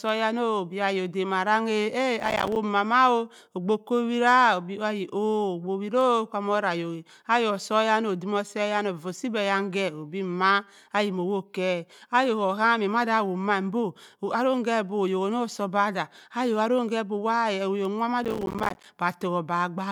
osuyanno odi ayi odamaaran a aa ayi owomanna-o obgh okko wira obi oo obgh wira-oo kwa mo ora ahok ayi osuyanno odim ose yanno va osi be-yanno ke odi emma ayi mo hok ke ayi ko hamma ada owowar ma do aronng ke bo ohok onno si o badee ayi aronng ke bo wa auok ma made owowa ma onnong attewott akiyi